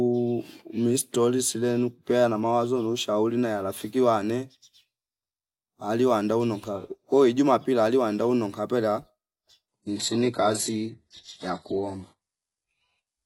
mlistoli sile nukupea na mwazo nu shauri na ya rafiki wane aliwanda unoka ko ijumapili alinda unokapela nsini kazi ya kuomba